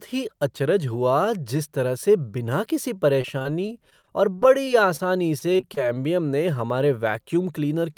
ही अचरज हुआ जिस तरह से बिना किसी परेशानी और बड़ी आसानी से कैम्बियम ने हमारे वैक्यूम क्लीनर